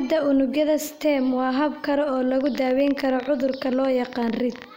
unugyada stem waa hab kale oo lagu daweyn karo cudurka loo yaqaan